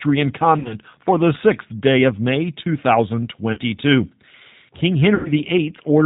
History and Comment for the sixth day of May 2022. King Henry VIII orders